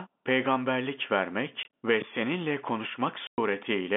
peygamberlik vermek ve seninle konuşmak suretiyle